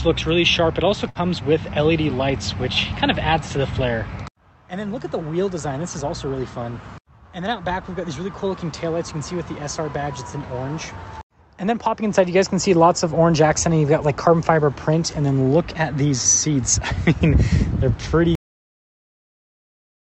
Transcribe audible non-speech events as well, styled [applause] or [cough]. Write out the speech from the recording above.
looks really sharp. It also comes with LED lights, which kind of adds to the flair. And then look at the wheel design. This is also really fun. And then out back, we've got these really cool looking taillights. You can see with the SR badge, it's in orange. And then popping inside, you guys can see lots of orange accent, and you've got like carbon fiber print. And then look at these seats. [laughs] I mean, they're pretty